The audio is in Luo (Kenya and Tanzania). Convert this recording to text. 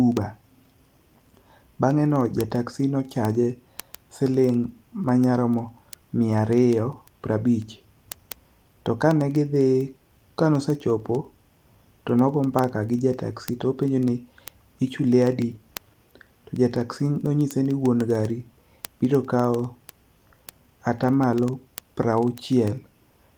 Uber. Bang'e no ja taxi ne o charge siling miya ariyompiero abich. Tomkane gidhi, kane osechopo to ne ogo mbaka gi ja taxi openje ni ichuli adi. No nyise ni wuon gari biro kawo ata malo piero auchiel mar